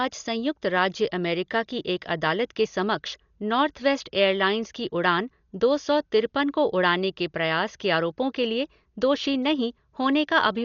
आज संयुक्त राज्य अमेरिका की एक अदालत के समक्ष नॉर्थवेस्ट एयरलाइंस की उड़ान दो सौ तिरपन को उड़ाने के प्रयास के आरोपों के लिए 'दोषी नहीं' होने का